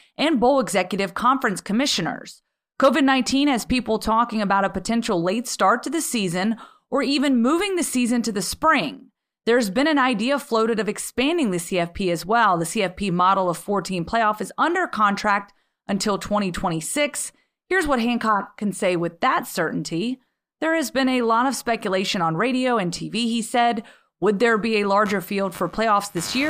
and Bowl Executive Conference commissioners. COVID 19 has people talking about a potential late start to the season or even moving the season to the spring. There's been an idea floated of expanding the CFP as well. The CFP model of 14 playoff is under contract until 2026. Here's what Hancock can say with that certainty. There has been a lot of speculation on radio and TV, he said. Would there be a larger field for playoffs this